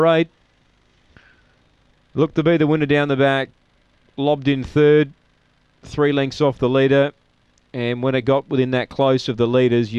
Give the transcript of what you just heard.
eight looked to be the winner down the back. Lobbed in third, three lengths off the leader and when it got within that close of the leaders, you